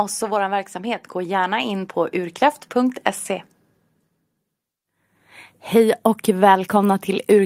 oss och vår verksamhet, gå gärna in på urkraft.se. Hej och välkomna till